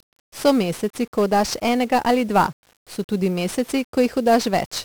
So meseci, ko oddaš enega ali dva, so tudi meseci, ko jih oddaš več.